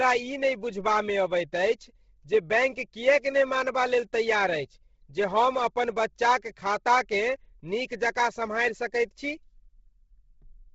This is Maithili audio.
ई नहि बुझबामे अबैत अछि जे बैंक किएक ने मानबालेल तैआर अछि जे हम अपन बच्चाक खाताकेँ नीक जकाँ सम्हारि सकैत छी।